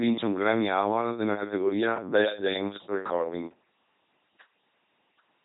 vince un Grammy Award nella categoria "Best Dance Recording.".